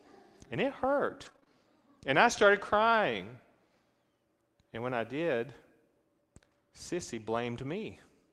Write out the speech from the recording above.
and it hurt. And I started crying. And when I did, Sissy blamed me.